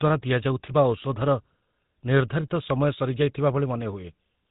ଦ୍ୱାରା ଦିଆଯାଉଥିବା ଔଷଧର ନିର୍ଦ୍ଧାରିତ ସମୟ ସରିଯାଇଥିବା ଭଳି ମନେହୁଏ,